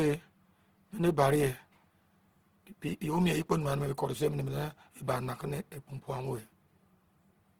e ene bare ye ye mien ye kpo numughan teni menen me ba